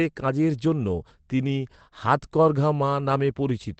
কাজের জন্য, তিনি হাতকরঘা মা নামে পরিচিত।